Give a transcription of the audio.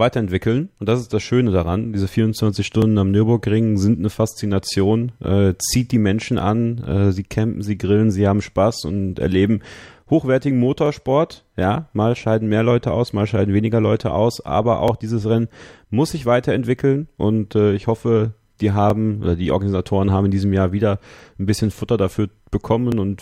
weiterentwickeln. Und das ist das Schöne daran. Diese 24 Stunden am Nürburgring sind eine Faszination, äh, zieht die Menschen an, äh, sie campen, sie grillen, sie haben Spaß und erleben hochwertigen Motorsport. Ja, mal scheiden mehr Leute aus, mal scheiden weniger Leute aus. Aber auch dieses Rennen muss sich weiterentwickeln. Und äh, ich hoffe, die haben, oder die Organisatoren haben in diesem Jahr wieder ein bisschen Futter dafür bekommen und